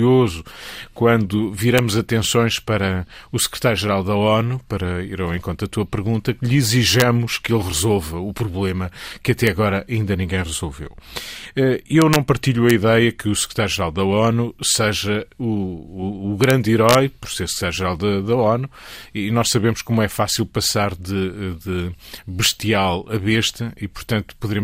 curioso quando viramos atenções para o secretário-geral da ONU, para ir ao encontro da tua pergunta, que lhe exigem Esperamos que ele resolva o problema que até agora ainda ninguém resolveu. Eh, eu não partilho a ideia que o secretário-geral da ONU seja o, o, o, grande herói, por ser secretário-geral da, da, ONU, e nós sabemos como é fácil passar de, de, bestial a besta, e portanto poderemos